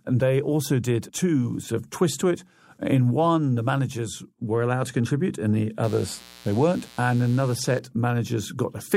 And they also did two sort of twists to it. In one, the managers were allowed to contribute, and the others they weren't. And another set, managers got a